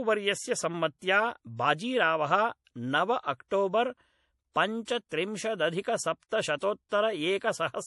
शाहूवर्यस्य सम्मत्या बाजीरावः नव अक्टोबर् पञ्चत्रिंशदधिकसप्तशतोत्तरएकसहस्रमध्ये